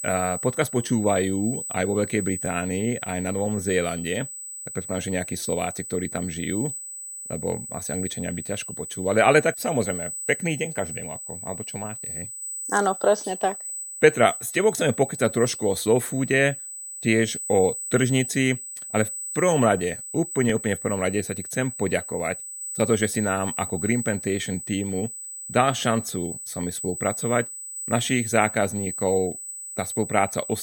uh, podcast počúvajú aj vo Veľkej Británii, aj na Novom Zélande, tak predpokladám, že nejakí Slováci, ktorí tam žijú, lebo asi Angličania by ťažko počúvali, ale tak samozrejme, pekný deň každému, ako, alebo čo máte, hej? Áno, presne tak. Petra, s tebou chceme pokýtať trošku o slow foode, tiež o tržnici, prvom rade, úplne, úplne v prvom rade sa ti chcem poďakovať za to, že si nám ako Green Plantation týmu dal šancu s vami spolupracovať. Našich zákazníkov tá spolupráca